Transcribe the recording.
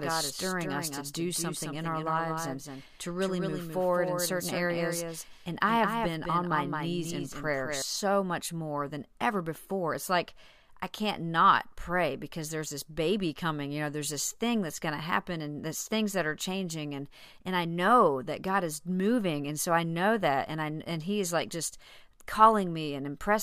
God is stirring us to do something in our lives and to really move forward in certain areas. And I have been on my knees in prayer so much more than ever before. It's like, I can't not pray because there's this baby coming, you know, there's this thing that's going to happen and there's things that are changing and and I know that God is moving and so I know that and I and he is like just calling me and impressing